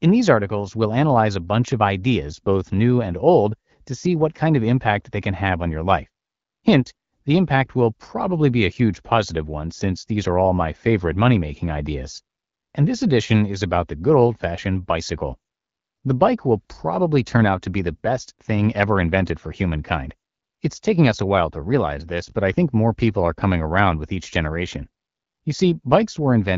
In these articles, we'll analyze a bunch of ideas, both new and old, to see what kind of impact they can have on your life. Hint the impact will probably be a huge positive one since these are all my favorite money making ideas. And this edition is about the good old fashioned bicycle. The bike will probably turn out to be the best thing ever invented for humankind. It's taking us a while to realize this, but I think more people are coming around with each generation. You see, bikes were invented